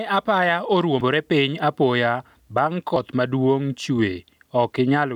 apaya oruombore piny apoya bang' koth maduong' chwe ok inyal